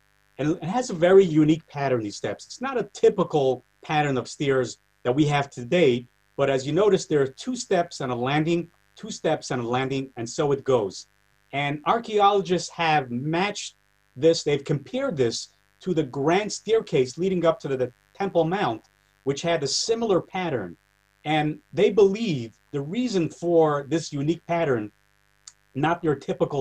And it has a very unique pattern, these steps. It's not a typical pattern of stairs that we have today, but as you notice, there are two steps and a landing, two steps and a landing, and so it goes. And archaeologists have matched this, they've compared this to the grand staircase leading up to the, the Temple Mount, which had a similar pattern. And they believe the reason for this unique pattern, not your typical